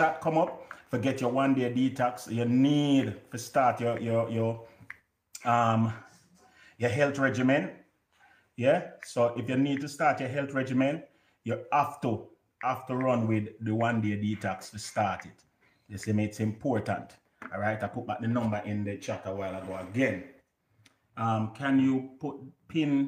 chat come up. Forget your one day detox. You need to start your your your um your health regimen. Yeah. So if you need to start your health regimen, you have to have to run with the one day detox to start it. You see me, it's important. All right. I put back the number in the chat a while ago again. Um, can you put pin